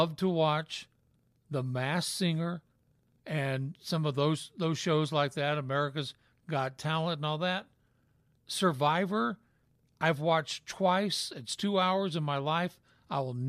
to watch The Masked Singer and some of those those shows like that, America's Got Talent and all that. Survivor, I've watched twice. It's two hours in my life I will